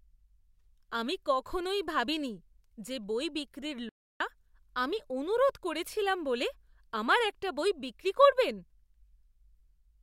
আমি কখনই ভাবিনি যে বই বিক্রির আমি অনুরোধ করেছিলাম বলে আমার একটা বই বিক্রি করবেন!